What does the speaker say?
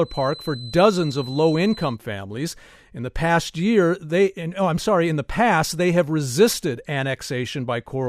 park for dozens of low-income families. In the past year, they in, oh, I'm sorry, in the past they have resisted annexation by Coral